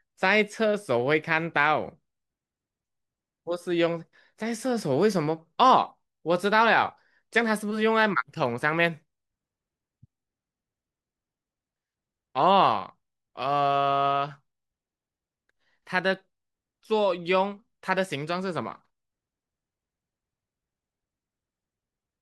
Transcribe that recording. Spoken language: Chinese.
在厕所会看到，不是用在厕所，为什么？哦，我知道了，这样它是不是用在马桶上面？哦，呃，它的作用，它的形状是什么？